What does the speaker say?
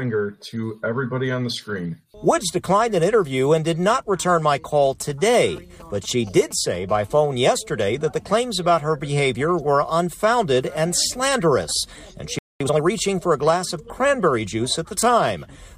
finger to everybody on the screen. Woods declined an interview and did not return my call today, but she did say by phone yesterday that the claims about her behavior were unfounded and slanderous, and she was only reaching for a glass of cranberry juice at the time.